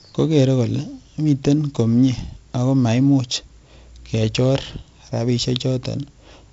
kokere kole miten komyee ako maimuch kechor rabishe choton